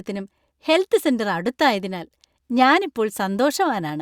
ആവശ്യത്തിനും health centre അടുത്തായതിനാൽ ഞാൻ ഇപ്പോൾ സന്തോഷവാനാണ്.